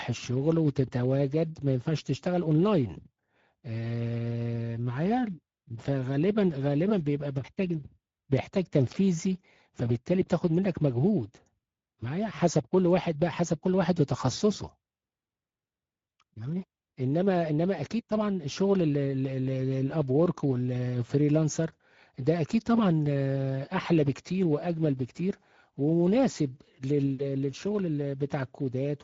الشغل وتتواجد ما ينفعش تشتغل اونلاين آه معايا فغالبا غالبا بيبقى محتاج بيحتاج تنفيذي فبالتالي بتاخد منك مجهود معايا حسب كل واحد بقى حسب كل واحد وتخصصه جميل انما انما اكيد طبعا الشغل ال- ال- ال- الاب وورك والفريلانسر ده اكيد طبعا آه، احلى بكتير واجمل بكتير ومناسب لل- للشغل ال- بتاع الكودات